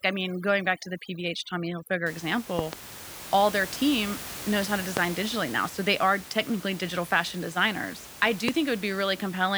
I mean, going back to the PVH Tommy Hilfiger example, all their team knows how to design digitally now. So they are technically digital fashion designers. I do think it would be really compelling.